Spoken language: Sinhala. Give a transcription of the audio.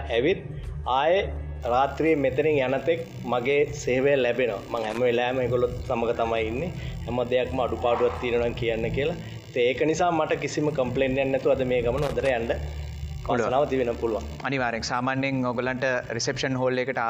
ඇවිත් ආයේ රාත්‍රී මෙතනින් යනතෙක් මගේ සේවය ලැබෙනවා මං හැම වෙලාම ඒගොල්ලොත් සමඟ තමයි ඉන්නේ හැම දෙයක්ම අඩුපාඩුවක් තියෙනවා නම් කියන්න කියලා ඒක නිසා මට කිසිම කම්ප්ලේන්ට් එකක් නැතුව අද මේ ගමන හොඳට යන්න පලනාව තිවෙන පුළුව අනිවාරෙන් සාමාන්‍යෙන් ඔගලන්ට රිපෂන් හෝල්ලෙට